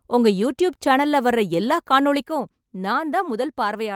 உங்க யூட்யூப் சேனல்ல வர்ற எல்லா காணொளிக்கும் நான் தான் முதல் பார்வையாளர்.